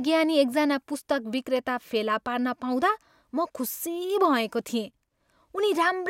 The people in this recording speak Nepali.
ज्ञानी एकजना पुस्तक विक्रेता फेला पार्न पाउँदा म खुसी भएँको थिएँ। उनी राम्रै